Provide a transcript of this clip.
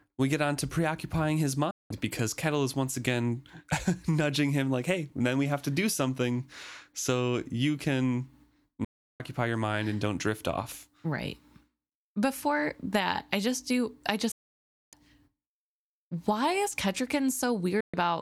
we get on to preoccupying his mind because Kettle is once again nudging him, like, hey, then we have to do something so you can, you preoccupy your mind and don't drift off. Right before that, I just do I just why is Kettricken so weird about